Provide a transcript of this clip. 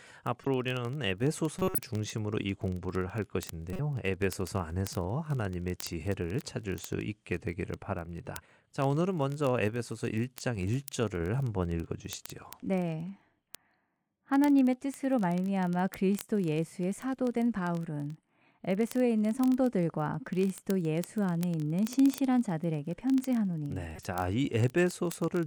앞으로 우리는 에베소서를 중심으로 이 공부를 할 것인데요. 에베소서 안에서 하나님의 지혜를 찾을 수 있게 되기를 바랍니다. 자, 오늘은 먼저 에베소서 1장 1절을 한번 읽어 주시죠. 네. 하나님의 뜻으로 말미암아 그리스도 예수의 사도된 바울은 에베소에 있는 성도들과 그리스도 예수 안에 있는 신실한 자들에게 편지하노니. 네, 자, 아, 이 에베소서를